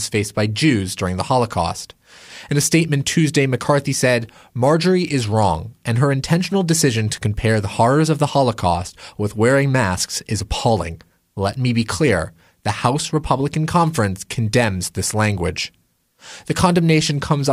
faced by Jews during the Holocaust. In a statement Tuesday, McCarthy said, Marjorie is wrong, and her intentional decision to compare the horrors of the Holocaust with wearing masks is appalling. Let me be clear the House Republican Conference condemns this language. The condemnation comes